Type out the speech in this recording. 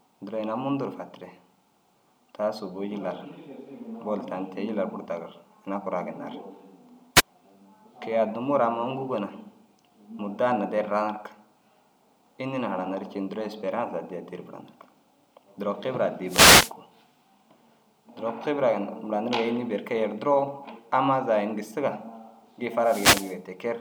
duro ina mundu ru fatire. Taa sobo u jillar bol tan te- i jilla buru dagir ina kuraa ginna ru. Ke- i addimuu amma mûkugo na mûrdaan na der ranirig. Înni na hananir ciina duro êsperiyas addii addii ru buranirig. Duro kibira addii buranirig. Duro kibira in buraniriga înni? Berke yerdiroo ammaa zaga ini gisiga gii farar geenirigire ti kee ru